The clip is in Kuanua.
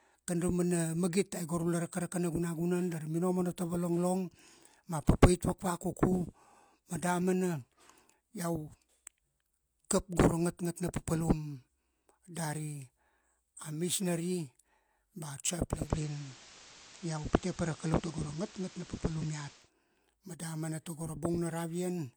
kan raumana magit ai go ra ula rakaraka na gunagunan dara minomo na tava longlong, ma papait vakvakuku, ma damana iau, kap go ra ngatngat na papalum dari a missionary, ba chairplain. Iau pite pa ra Kalau tago ra ngatngat na papalum iat. Ma damana tago ra bung na ravian,